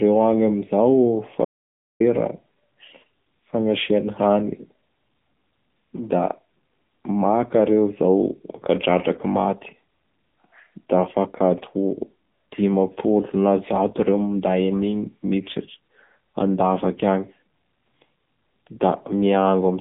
agny ami zao fa toera fagnasiany hany; da maka reo zao kadradraky maty; dafa kady ho dimapolo na zato ireo manday anigny miditsy andavaky agny, da miango amin'ny